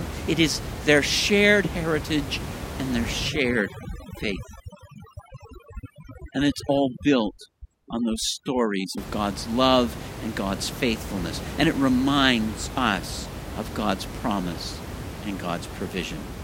It is their shared heritage and their shared faith. And it's all built on those stories of God's love and God's faithfulness. And it reminds us of God's promise and God's provision.